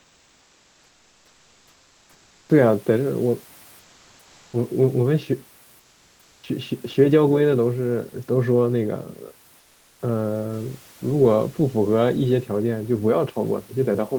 对啊，在这儿我我我我们学学学学交规的都是都说那个，呃，如果不符合一些条件，就不要超过他，就在到后